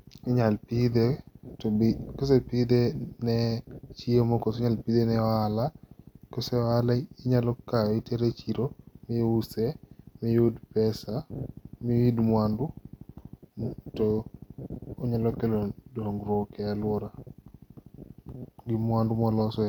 Inyal pidhe, tobe kosepidhe ne chiemo koso inyal pidhe ne ohala koso ohala inyalo kawe itere chiro miuse miyud pesa, miyud mwandu to onyalo kelo dongruok e aluora, gi mwandu ma waloso